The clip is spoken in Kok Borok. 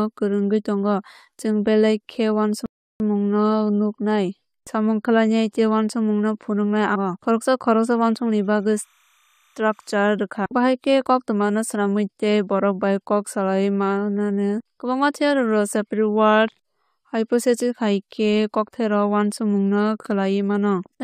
kwrwngwi tongo. Chwng bahai khe uansukmungno nuknai samung khlainai tei uansukmungno phunuknai tongo. Khoroksa khoroksa uansukmungni bagwi structure rwkha. Bahai khe koktwma no swnamwi tei borok bai kok salaiwi swnamwi mano. Kwbangma theoryrok Sapir Whorf Hypothesis hai khe kokthairok uansukmungno swlaiwi mano